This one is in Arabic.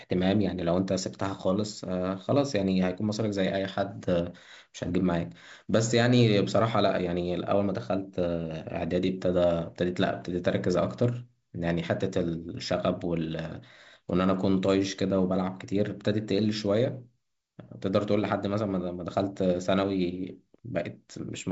اهتمام يعني لو انت سبتها خالص آه، خلاص يعني هيكون مصارك زي اي حد آه، مش هتجيب معاك بس يعني بصراحة لا يعني الاول ما دخلت آه، اعدادي ابتدى ابتديت لا ابتديت اركز اكتر يعني حتة الشغب وال وان انا اكون طايش كده وبلعب كتير ابتدت تقل شوية تقدر تقول لحد مثلا ما ما دخلت ثانوي بقيت مش